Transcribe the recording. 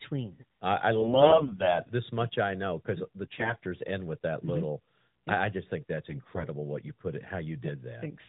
between. I, I love that. This much I know because the chapters end with that mm-hmm. little. Mm-hmm. Yeah. I, I, just think that's incredible what you put it, how you did that. Thanks.